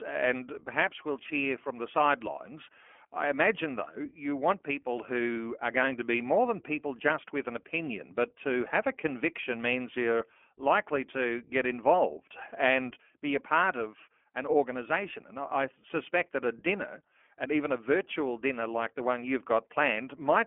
and perhaps will cheer from the sidelines. I imagine, though, you want people who are going to be more than people just with an opinion, but to have a conviction means you're likely to get involved and be a part of an organization. And I, suspect that a dinner, and even a virtual dinner like the one you've got planned, might